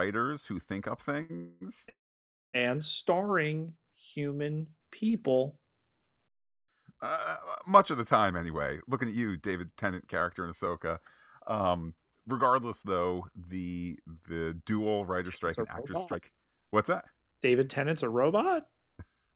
writers who think up things and starring human people. Uh, much of the time, anyway. Looking at you, David Tennant character in Ahsoka. Um, regardless, though, the the dual writer strike and actor strike. What's that? David Tennant's a robot.